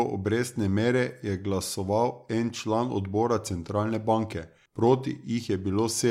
obrestne mere je glasoval en član odbora centralne banke, proti jih je bilo